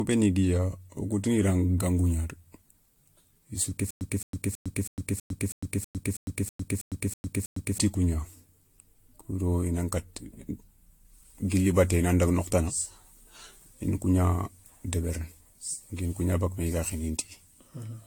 kou béni guiya wo kou tini da gango gna. i sou kéfini ti kougna kou do i nan katta guili batté i nan daga nokhou tana, i ni kou gna deberini, i ni kougna bakamé i ga khinini tiya